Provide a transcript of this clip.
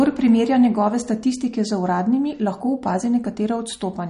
primerja njegove statistike z uradnimi, lahko opazi nekatera odstopanja.